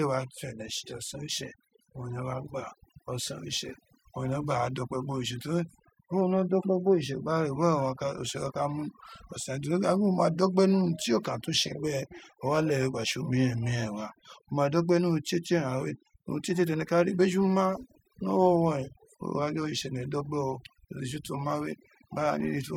wa juene tsi osan oritse owun ene wa gba o san oritse owun ene wa gja dokpe gbe oritse teri wo biri wo no dokpe gbori tse gba re were oritse wa kaa agin wo ma dokpe ni urun tie okan totse gbere o wa lghe gba tse omiren miren wa de kpe revwim titie ghan we urun tietiw tene ka ro beju ma ni owurowuro ren wo wa gin ara nini ti wo